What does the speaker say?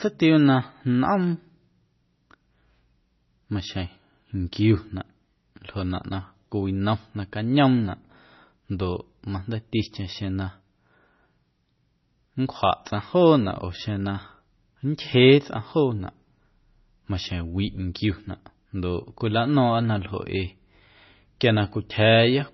Matseitiuu na nꞌoom maxjeⁿ nquiunaꞌ ljoꞌnaꞌ na cwiwinom nacañoomnaꞌ ndoꞌ majndeiiticheⁿ xeⁿ na nncwjaꞌ tsꞌaⁿ joonaꞌ oo xeⁿ na nntyjee tsꞌaⁿ joonaꞌ maxjeⁿ wiꞌ nquiunaꞌ ndoꞌ cwilaꞌno̱o̱ⁿꞌa na ljoꞌ ee quia na cwityja̱a̱ya